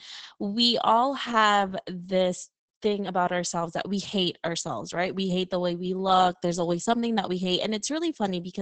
we all have this thing about ourselves that we hate ourselves, right? We hate the way we look. There's always something that we hate. And it's really funny because